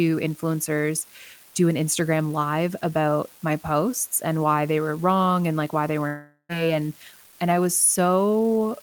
two influencers do an Instagram live about my posts and why they were wrong and like why they weren't okay and and I was so